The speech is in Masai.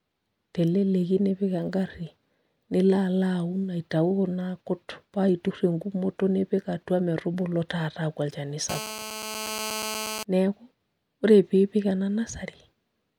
teleleki nipik engarri nilo alo aun aitayu kuna aakut paa aiturr enkumoto nipik atua metubulu taata aaku olchani sapuk, neeku ore piipik ena nursery